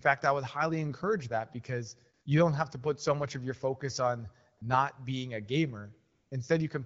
fact, I would highly encourage that because you don't have to put so much of your focus on not being a gamer. Instead, you can